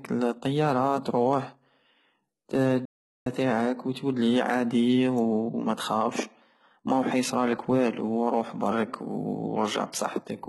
الطيارة تروح ت- دير تاعك وتولي عادي وماتخافش ماو رح يصارلك والو روح برك ورجع بصتك